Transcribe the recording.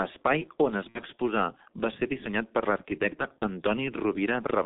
L'espai on es exposar va ser dissenyat per l'arquitecte Antoni Rovira